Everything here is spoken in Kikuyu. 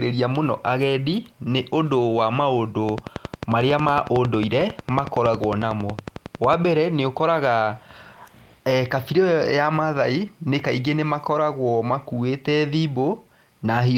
mũno agendi nĩũndũ wa maũndũ marĩa ma ũndũire makoragwo namo, wambere nĩũkoraga kabira ĩyo ya Mathai kaingĩ nĩmakoragwo makuĩte thibo na hiũ